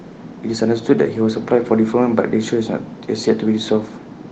IT is understood that he has applied for deferment but the issue has yet to be resolved